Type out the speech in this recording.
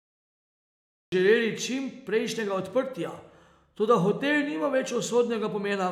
želeli čim prejšnjega odprtja, toda hotel nima več usodnega pomena